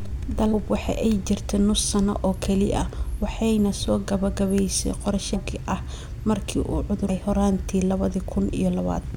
Dalada Hub waxa ay jirtay nus sano oo kaliya waxana ay soo gebagebaysay qorshaheeda bilawga ah markii uu cudurku horaantii lawa kun iyo lawatanki.